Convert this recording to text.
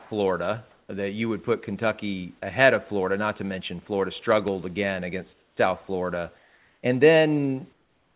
Florida, that you would put Kentucky ahead of Florida, not to mention Florida struggled again against South Florida. And then,